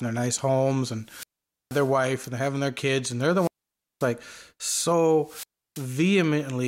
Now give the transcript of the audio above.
and their nice homes and wife and having their kids, and they're like so vehemently